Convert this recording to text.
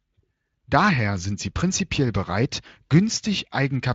Daher sind sie prinzipiell bereit, günstig Eigenkapital